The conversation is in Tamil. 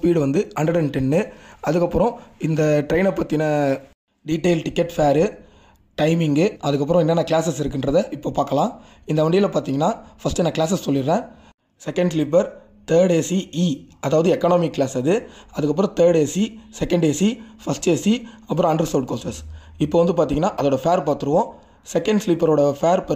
ஸ்பீடு வந்து ஹண்ட்ரட் அண்ட் டென்னு அதுக்கப்புறம் இந்த ட்ரெயினை பற்றின டீட்டெயில் டிக்கெட் ஃபேரு டைமிங்கு அதுக்கப்புறம் என்னென்ன கிளாஸஸ் இருக்குன்றதை இப்போ பார்க்கலாம் இந்த வண்டியில் பார்த்தீங்கன்னா ஃபஸ்ட்டு நான் கிளாஸஸ் சொல்லிடுறேன் செகண்ட் ஸ்லீப்பர் தேர்ட் ஏசி இ அதாவது எக்கனாமிக் கிளாஸ் அது அதுக்கப்புறம் third AC second AC first AC அப்புறம் அண்டர் சவுட் கோர்சஸ் இப்போ வந்து பார்த்தீங்கன்னா அதோட ஃபேர் பார்த்துருவோம் செகண்ட் ஸ்லீப்பரோட ஃபேர்